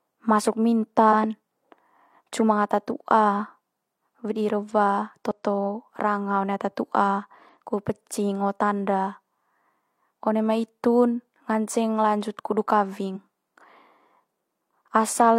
Masuk minta'n, cumang ata tu'a, wedi ruwa, toto ranga one ata tu'a kut pecing ngo tanda. One mai itu'n nganceng lanjut kudu kawing, asal